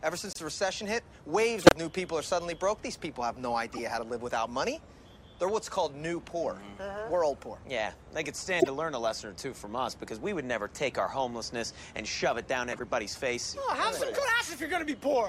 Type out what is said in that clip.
Ever since the recession hit, waves of new people are suddenly broke. These people have no idea how to live without money. They're what's called new poor. Mm -hmm. Uh-huh. We're old poor. Yeah, they could stand to learn a lesson or two from us because we would never take our homelessness and shove it down everybody's face. oh, have some class if you're gonna be poor.